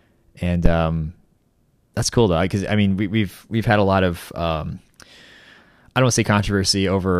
and um, that's cool though because I mean we, we've we've had a lot of um, I don't want to say controversy over